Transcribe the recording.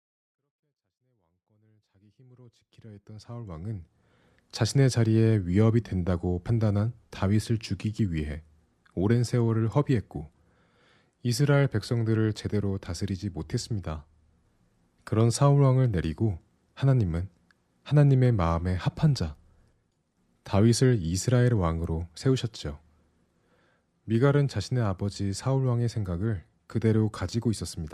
그렇게 자신의 왕권을 자기 힘으로 지키려 했던 사울 왕은 자신의 자리에 위협이 된다고 판단한 다윗을 죽이기 위해 오랜 세월을 허비했고 이스라엘 백성들을 제대로 다스리지 못했습니다. 그런 사울 왕을 내리고 하나님은 하나님의 마음에 합한 자 다윗을 이스라엘 왕으로 세우셨죠. 미갈은 자신의 아버지 사울 왕의 생각을 그대로 가지고 있었습니다.